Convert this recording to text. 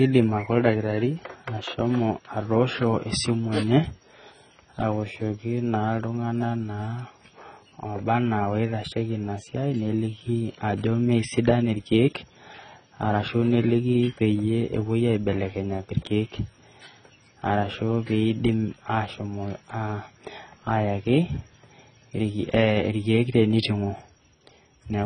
Kiidim ake oldakitari ashomo atoosho esimu enye awoshoki iltung'anak naa laaba enaa loitasheiki ena siai neliki ajo mee sidan irkiek arashu neliki peepoe aibelekenyaki irkiek arashu peepoe ayaki irk ee irkiek teneitimg'o neeku